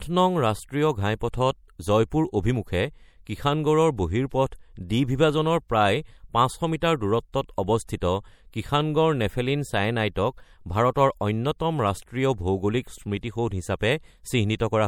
নং ৰাষ্ট্ৰীয় ঘাইপথত জয়পুৰ অভিমুখে কিষানগড়ৰ বহিৰ্পথ দ্বিবিভাজনৰ প্ৰায় ৫০০ মিটাৰ দূৰত্বত অৱস্থিত কিষানগড় নেফেলিন ছায়েনাইটক ভাৰতৰ অন্যতম ৰাষ্ট্ৰীয় ভৌগোলিক স্মৃতিসৌধ হিচাপে চিহ্নিত কৰা